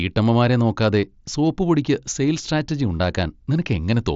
വീട്ടമ്മമാരെ നോക്കാതെ സോപ്പുപൊടിക്ക് sales strategy ഉണ്ടാക്കാൻ നിനക്ക് എങ്ങനെ